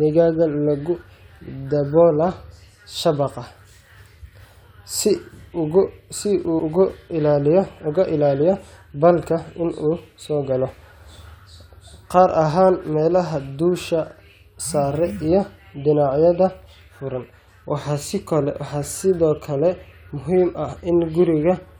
digaagga lagu daboolaa shabaq si uu uga ilaaliyo baalka in uu soo galo, gaar ahaan meelaha dusha sare iyo dhinacyada furan. Waxaa sidoo kale muhiim ah in guriga